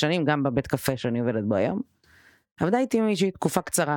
שנים גם בבית קפה שאני עובדת בו היום, עבדה איתי מישהי תקופה קצרה.